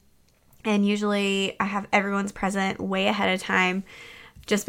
And usually I have everyone's present way ahead of time just